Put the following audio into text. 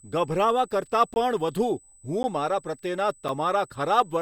ગભરાવા કરતાં પણ વધુ, હું મારા પ્રત્યેના તમારા ખરાબ